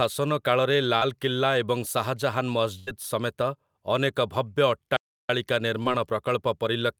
ଶାସନକାଳରେ ଲାଲ୍‌କିଲ୍ଲା ଏବଂ ଶାହା ଜାହାନ୍ ମସଜିଦ୍ ସମେତ ଅନେକ ଭବ୍ୟ ଅଟ୍ଟାଳିକା ନିର୍ମାଣ ପ୍ରକଳ୍ପ ପରିଲକ୍ଷିତ